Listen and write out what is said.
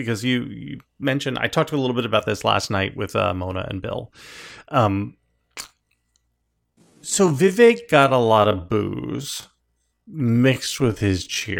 because you, you mentioned I talked a little bit about this last night with uh, Mona and Bill. Um, so Vivek got a lot of booze mixed with his